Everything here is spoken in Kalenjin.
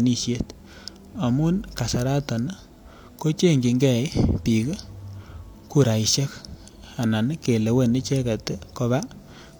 lewenishet amun kasaraton ko chengyinge biik kuraishek anan kelewen icheket koba